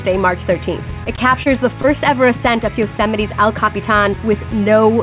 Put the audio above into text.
March 13th. It captures the first ever ascent up Yosemite's El Capitan with no